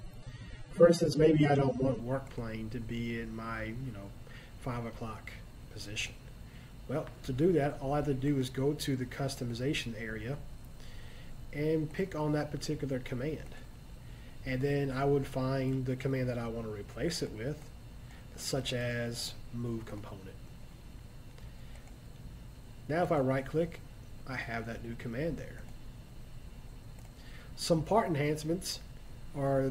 For instance, maybe I don't want work plane to be in my, you know, five o'clock position. Well, to do that, all I have to do is go to the customization area and pick on that particular command. And then I would find the command that I want to replace it with, such as move component. Now if I right click, I have that new command there. Some part enhancements are